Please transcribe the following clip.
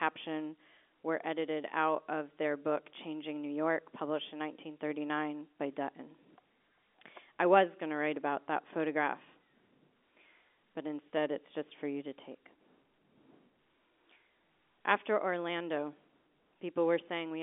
caption were edited out of their book Changing New York, published in 1939 by Dutton. I was going to write about that photograph, but instead it's just for you to take. After Orlando, people were saying we